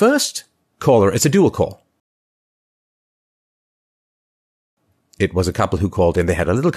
first caller, it's a dual call. It was a couple who called in. They had a little